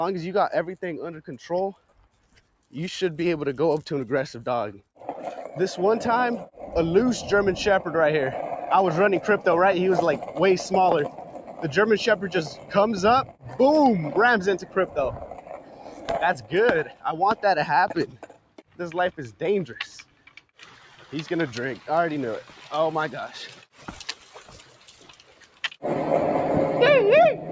long as you got everything under control, you should be able to go up to an aggressive dog. This one time, a loose German Shepherd right here. I was running Krypto, right? He was like way smaller. The German Shepherd just comes up, boom, rams into Krypto. That's good. I want that to happen. This life is dangerous. He's gonna drink. I already knew it. Oh my gosh.